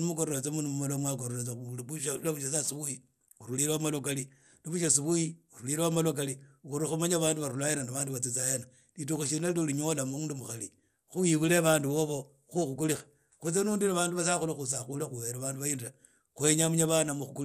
mukhira mumalwa lwa bushietsa subuhi khutuli wa malwa khariukholwa khumanya bandu barhula hen ana batsitsa hena ridukhu shina lya ilinyola mundu mukhari khu wibule bandu bobo khuukhuli kunye babdu basakhulu khuli bandu bahindira khwenya munye bana mukhulike